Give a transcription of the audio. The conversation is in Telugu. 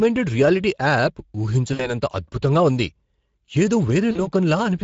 ఆగ్మెంటెడ్ రియాలిటీ యాప్ ఊహించలేనంత అద్భుతంగా ఉంది. ఏదో వేరే లోకంలా